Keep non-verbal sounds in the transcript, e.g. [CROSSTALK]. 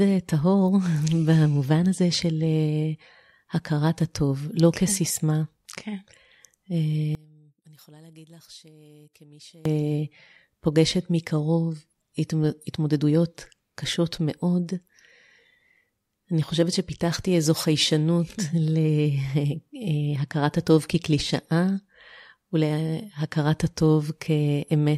אה, טהור [LAUGHS] במובן הזה של אה, הכרת הטוב, לא כן. כסיסמה. כן. אני יכולה להגיד לך שכמי שפוגשת מקרוב התמודדויות קשות מאוד, אני חושבת שפיתחתי איזו חיישנות [LAUGHS] להכרת הטוב כקלישאה ולהכרת הטוב כאמת